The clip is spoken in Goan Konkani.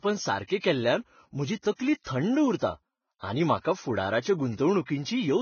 सारकें केल्ल्यान म्हजी तकली थंड उरता आनी म्हाका फुडाराच्या गुंतवणुकींची